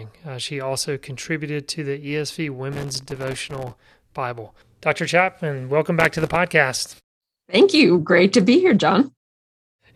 Uh, she also contributed to the ESV Women's Devotional Bible. Dr. Chapman, welcome back to the podcast. Thank you. Great to be here, John.